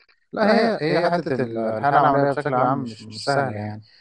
لا هي هي حتة ال- الحياة العملية بشكل عام مش مش سهلة يعني